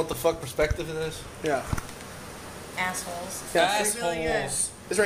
what the fuck perspective it is? Yeah. Assholes. Yeah, Assholes. Really it's right